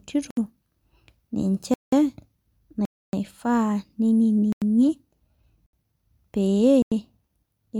nasotito ninche naifaa neinining'i pee